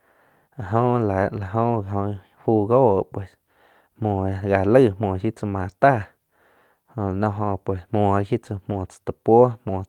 jo la fu go pues muoh ja laig muo shiu tzá mah táh jo la no pues muh shiu tzá ta puo muoh